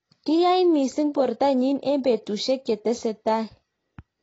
kiyait mising borto nyin eng' betusiek che teseitai